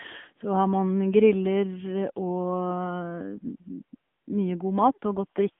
Så har man griller og mye god mat og godt drikke.